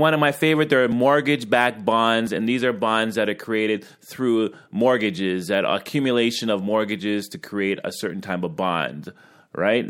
one one of my favorite. There are mortgage-backed bonds, and these are bonds that are created through mortgages, that accumulation of mortgages to create a certain type of bond. Right.